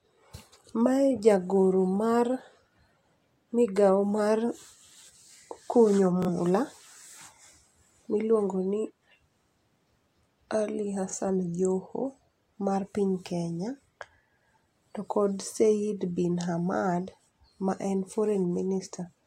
Mae jagoro mar migao mar kunyo mula miluongoni Ali Hassan Joho mar piny Kenya, to kod Seyid Bin Hamad maen Foreign Minister